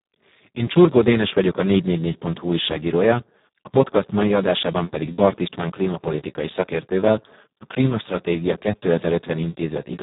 Én Csurgó Dénes vagyok a 444.hu újságírója, a podcast mai adásában pedig Bart István klímapolitikai szakértővel, a Klímastratégia 2050 intézet